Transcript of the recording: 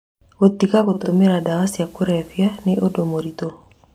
Gũtiga gũtũmĩra ndawa cia kũrebia nĩ ũndũ mũritũ,